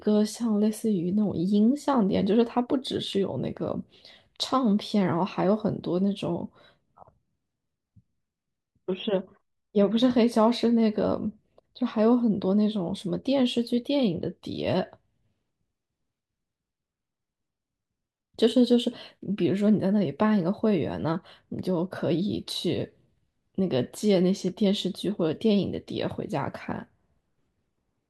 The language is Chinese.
个像类似于那种音像店，就是它不只是有那个唱片，然后还有很多那种，也不是黑胶，是那个，就还有很多那种什么电视剧、电影的碟，就是就是，你比如说你在那里办一个会员呢，你就可以去那个借那些电视剧或者电影的碟回家看。